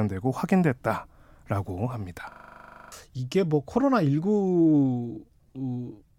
발견되고 확인됐다라고 합니다. 이게 뭐 코로나 19